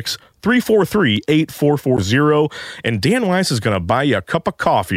343 8440. And Dan Weiss is going to buy you a cup of coffee